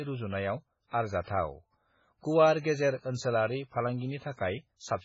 रुजुनायाव आरजाथाव, गुवार गेजेर-ओनसोलारि फालांगिनि थाखाय